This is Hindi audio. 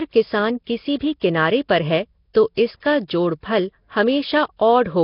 किसान किसी भी किनारे पर है तो इसका जोड़फल हमेशा ऑड